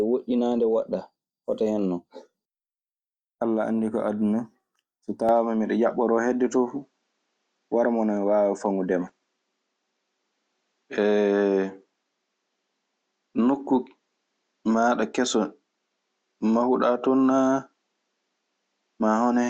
woɗɗii naa, nde woɗɗaa? Hoto hen non?"